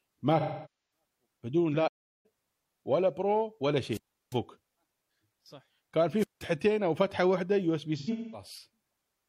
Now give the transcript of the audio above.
ماك بدون لا ولا برو ولا شيء بوك صح كان في فتحتين او فتحه واحده يو اس بي سي وخلاص